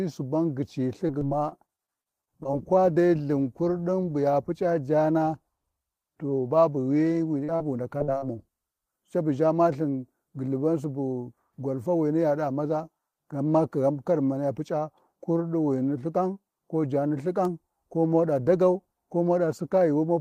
suban gyiciLthin gma, ghan kwaɗai Lthin kurɗin buya Puc’a ɗai jana to babu wi, babu wuyai bu wu ndaka ɗa Ummau, cabuʒha ma Lthin gyillhu ban Subu gwalfina ya ɗa maza ghan ma kai ma Puc’a kurɗiwi Lthiƙai ko moɗa dagau, komo ɗa Sika yuuwi mu